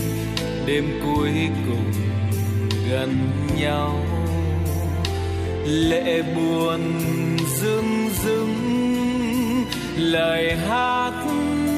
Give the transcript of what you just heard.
đêm cuối cùng gần nhau lệ buồn rưng rưng lời hát